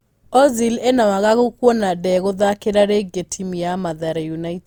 Ozil ena wagagu kuona ndegũthakira ringi timu ya Mathare United